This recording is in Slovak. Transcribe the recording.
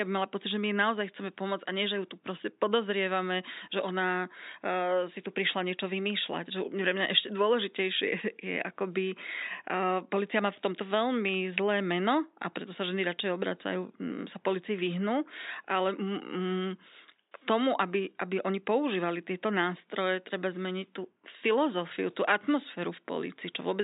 aby mala pocit, že my jej naozaj chceme pomôcť a nie, že ju tu proste podozrievame, že ona uh, si tu prišla niečo vymýšľať. Že pre mňa ešte dôležitejšie je, akoby uh, policia má v tomto veľmi zlé meno a preto sa ženy radšej obracajú, um, sa policii vyhnú, ale um, tomu, aby, aby oni používali tieto nástroje, treba zmeniť tú filozofiu, tú atmosféru v polícii, čo vôbec